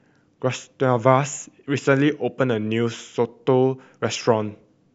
Gustavus recently opened a new soto restaurant